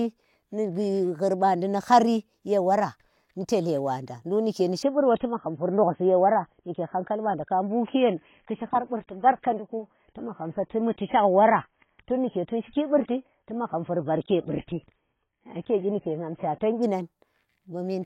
ni vi hurbadi hari ye wora ni chele wanda mdule nike nishi burwa ti magham vur nkhozi ye wora ike hankal banda ka mbaki yen kishi har burti mbarkandi ki ti magham sati muti shaki wora. Tuu ni ke tuu shi burti ti magham vur barke burti nake kyi nike gham swahatan yinan bu minti